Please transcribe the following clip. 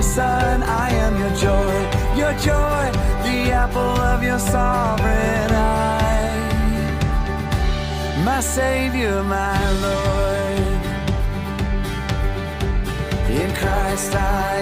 son. I am your joy, your joy, the apple of your sovereign eye. My Savior, my Lord. In Christ I